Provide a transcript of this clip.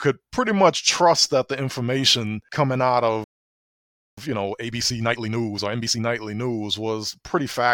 could pretty much trust that the information coming out of you know ABC nightly news or NBC nightly news was pretty